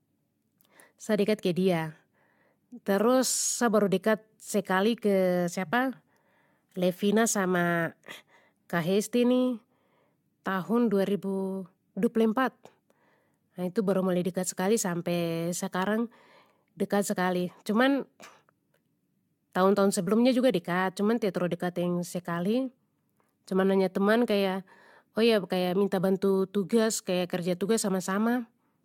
sa dekat ke dia. Terus sa baru dekat sekali ke siapa, levina sama ka hesti ni tahun dua ribu dua puluh empat sampe sekarang dekat sekali cuman, tahun tahun sebelumnya juga dekat cuman tida terlalu dekat yang sekali, cuman hanya teman kaya oh ya kaya minta bantu tugas kaya kerja tugas sama sama.